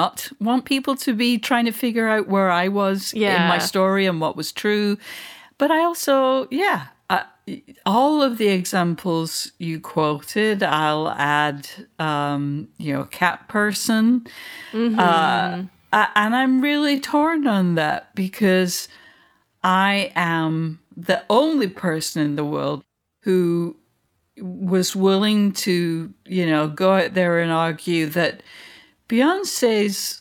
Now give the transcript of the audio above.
not want people to be trying to figure out where I was yeah. in my story and what was true. But I also, yeah, all of the examples you quoted, I'll add, um, you know, cat person, mm-hmm. uh, and I'm really torn on that because I am the only person in the world who was willing to, you know, go out there and argue that Beyonce's